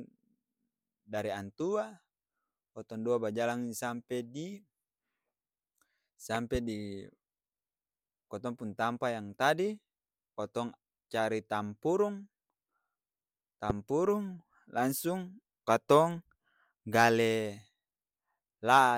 dari antua, kotong dua bajalang sampe di, sampe di kotong pung tampa yang tadi, kotong cari tampurung, tampurung langsung katong gale lading,